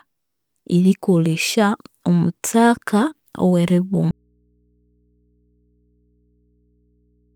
erikolesya omuthaka oweribumba.